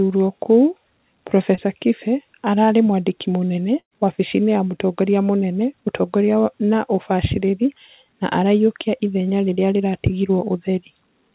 gũthurwo kũu, Prof Kibe ararĩ mwandĩki mũnene, wabici-inĩ ya mũtongoria mũnene, ũtongoria na ũbacĩrĩri na araiyukia ithenya rĩrĩa rĩratigirwo ũtheri